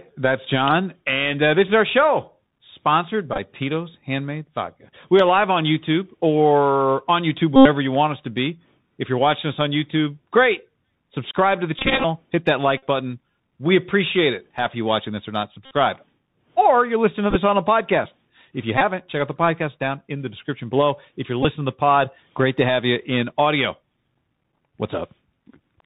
That's John. And uh, this is our show, sponsored by Tito's Handmade Vodka. We are live on YouTube or on YouTube whenever you want us to be. If you're watching us on YouTube, great. Subscribe to the channel, hit that like button. We appreciate it. Half of you watching this are not subscribed, or you're listening to this on a podcast. If you haven't, check out the podcast down in the description below. If you're listening to the pod, great to have you in audio. What's up?